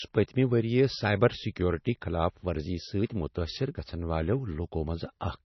پٔتۍمہ ؤریہ cyber security خلاف ورزی سۭتۍ متٲثر گژھن والیو لوٗکو منٛزٕ اکھ